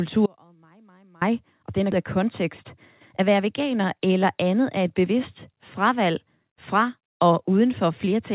mig, og den er kontekst. At være veganer eller andet er et bevidst fravalg fra og uden for flertallets